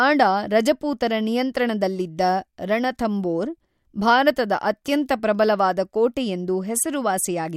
ಹಾಡಾ ರಜಪೂತರ ನಿಯಂತ್ರಣದಲ್ಲಿದ್ದ ರಣಥಂಬೋರ್, ಭಾರತದ ಅತ್ಯಂತ ಪ್ರಬಲವಾದ ಕೋಟೆಯೆಂದು ಹೆಸರುವಾಸಿಯಾಗಿತ್ತು.